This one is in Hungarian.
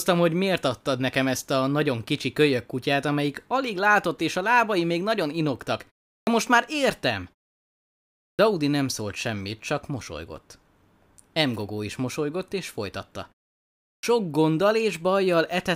hogy miért adtad nekem ezt a nagyon kicsi kölyök kutyát, amelyik alig látott és a lábai még nagyon inoktak, most már értem! Daudi nem szólt semmit, csak mosolygott. Emgogó is mosolygott és folytatta. Sok gonddal és bajjal